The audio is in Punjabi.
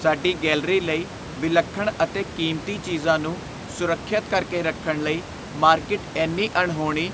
ਸਾਡੀ ਗੈਲਰੀ ਲਈ ਵਿਲੱਖਣ ਅਤੇ ਕੀਮਤੀ ਚੀਜ਼ਾਂ ਨੂੰ ਸੁਰੱਖਿਅਤ ਕਰਕੇ ਰੱਖਣ ਲਈ ਮਾਰਕੀਟ ਇੰਨੀ ਅਣਹੋਣੀ